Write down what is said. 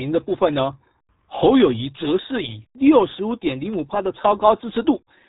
民的部分呢，侯友谊则是以六十五点零五趴的超高支持度